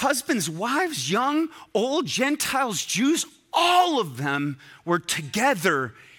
Husbands, wives, young, old, Gentiles, Jews, all of them were together